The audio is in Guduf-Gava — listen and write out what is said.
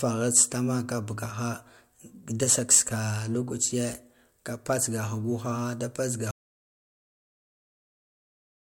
vaghas tsa tama ka bugaha kada sakha lokachiye ka patsgaha